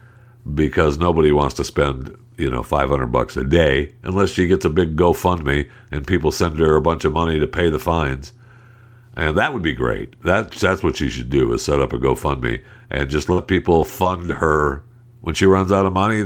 because nobody wants to spend you know 500 bucks a day unless she gets a big GoFundMe and people send her a bunch of money to pay the fines. And that would be great. That's that's what she should do is set up a GoFundMe and just let people fund her. When she runs out of money,